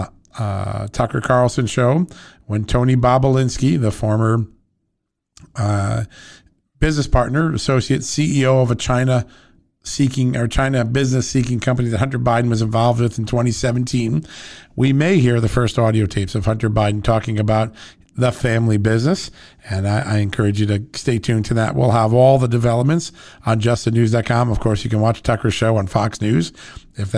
the uh, Tucker Carlson show, when Tony Bobulinski, the former uh, business partner, associate CEO of a China seeking or China business seeking company that Hunter Biden was involved with in 2017, we may hear the first audio tapes of Hunter Biden talking about the family business and I, I, encourage you to stay tuned to that. We'll have all the developments on justthenews.com. Of course, you can watch Tucker's show on Fox News if